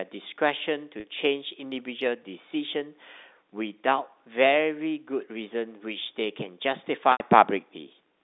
discretion to change individual decision without very good reason which they can justify publicly